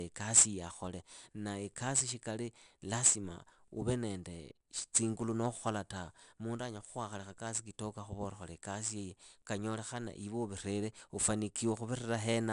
khaliikasiiyi akhole. Na ikasi shikali lazima uve na tsingulu khukhola tawe. mundu anyala khuha khali khakasi kitoko akhuvole khola ikasiiyi, kanyolekhane iwe ufanikiwe khuvirira henaho